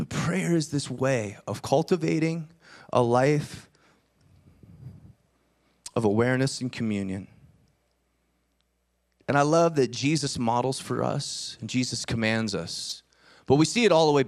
But prayer is this way of cultivating a life of awareness and communion and I love that Jesus models for us and Jesus commands us. But we see it all the way